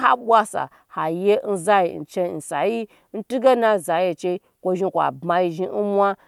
bwa sa haye zaye nsayi ntige zaye che zhi kwo bma yi zhi nwo